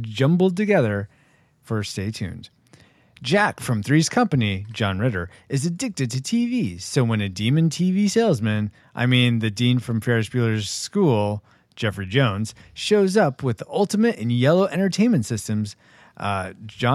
jumbled together. For stay tuned. Jack from Three's Company, John Ritter, is addicted to TV. So when a demon TV salesman, I mean the dean from Ferris Bueller's school, Jeffrey Jones, shows up with the ultimate in yellow entertainment systems, uh, John